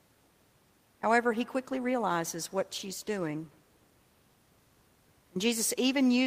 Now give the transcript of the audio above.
However, he quickly realizes what she's doing. Jesus even